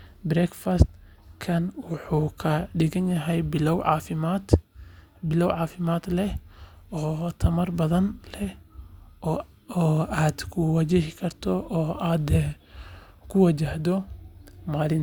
breakfast-kan wuxuu ka dhigayaa bilow caafimaad leh oo tamar badan leh oo aad ku wajahdo